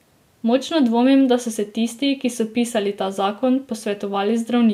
Močno dvomim, da so se tisti, ki so pisali ta zakon, posvetovali z